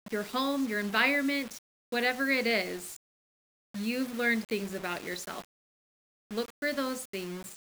your home your environment whatever it is you've learned things about yourself look for those things